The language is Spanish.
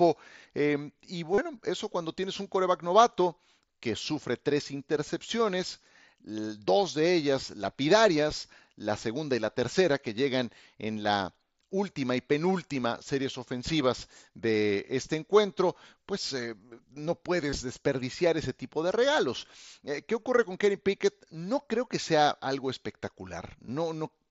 Em, y bueno, eso cuando tienes un coreback novato que sufre tres intercepciones, dos de ellas lapidarias, la segunda y la tercera que llegan en la última y penúltima series ofensivas de este encuentro, pues eh, no puedes desperdiciar ese tipo de regalos. Eh, ¿Qué ocurre con Kenny Pickett? No creo que sea algo espectacular, no, no,